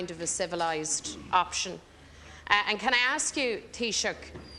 of a civilised option? Uh, and can I ask you, Taoiseach,